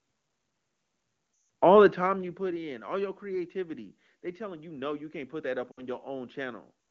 all the time you put in, all your creativity, they telling you no, you can't put that up on your own channel